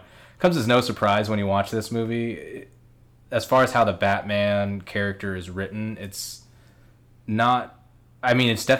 comes as no surprise when you watch this movie as far as how the Batman character is written, it's not. I mean, it's